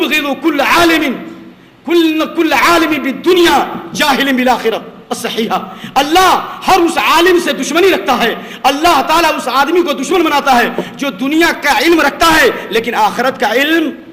کل کل عالم عالم جاہل بالآخرہ صحیحہ اللہ ہر اس عالم سے دشمنی رکھتا ہے اللہ تعالیٰ اس آدمی کو دشمن بناتا ہے جو دنیا کا علم رکھتا ہے لیکن آخرت کا علم